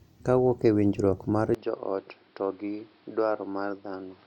Kawuok e winjruok mar joot to gi dwaro mar dhano